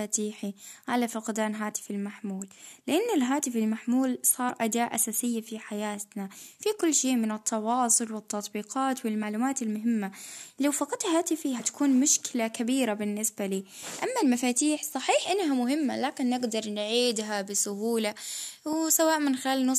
مفاتيحى على هاتفى لأن هاتفي فيه كل شيء مهم ما نقدرش